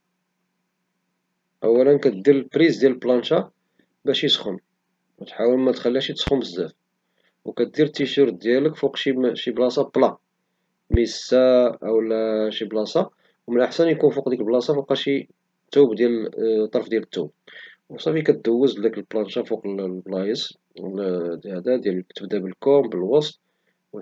أولا كدير البريز ديال البلانشا باش يسخن، وحاول متخليهش يسخن بزاف، وكدير التيشيرت ديالك فوق شي لاصة بلا، ميسا أو شي بلاصة، ومن الأحسن يكون فوق شي طلرف ديال الثوب. كدوز بديك البلانشا فوق البلايص، تبدا بالكول والوسط،